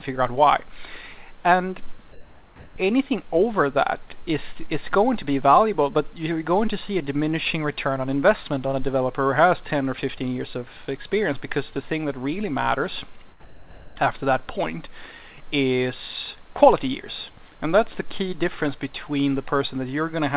figure out why. And anything over that is it's going to be valuable, but you're going to see a diminishing return on investment on a developer who has 10 or 15 years of experience because the thing that really matters after that point is quality years. And that's the key difference between the person that you're going to